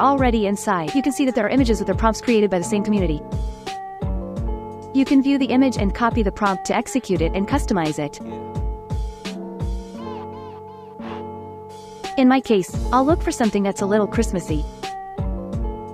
already inside. You can see that there are images with the prompts created by the same community. You can view the image and copy the prompt to execute it and customize it. In my case, I'll look for something that's a little Christmassy,